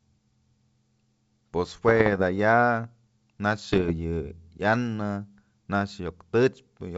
Pues jue da'a ya, naxë yë yanë, nax yok tëchkëyok